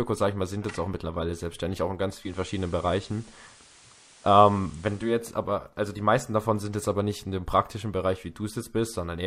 Spürkurs, sag ich mal, sind jetzt auch mittlerweile selbstständig, auch in ganz vielen verschiedenen Bereichen. Ähm, wenn du jetzt aber, also die meisten davon sind jetzt aber nicht in dem praktischen Bereich, wie du es jetzt bist, sondern